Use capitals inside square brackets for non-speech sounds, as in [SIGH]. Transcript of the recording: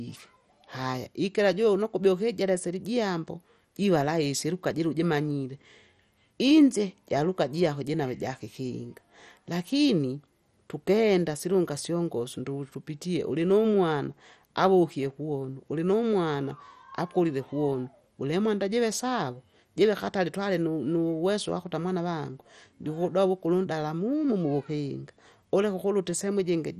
[NOISE] haya ikela joni ukubea ukujesela ijambo jiva rahisi luga jira ujimanyire. Inze jaluga jiako jinave jakikinga, lakini tukenda silunga syongosu ndulu tupiitia, ulinumwana, avukie kuwonu, ulinumwana, [NOISE] akolile, [NOISE] kuonu ulemwanda jive sawe, jive katari twalinu- nuweso wakuta mwana wangu ndikukudova ukulundalamu mumumo, [NOISE] uwukinga. Uleke ukuluta isehemu ijingi